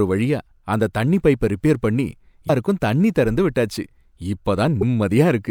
வழியா அந்த தண்ணி பைப்ப ரிப்பேர் பண்ணி, எல்லாருக்கும் தண்ணி திறந்து விட்டாச்சு, இப்ப தான் நிம்மதியா இருக்கு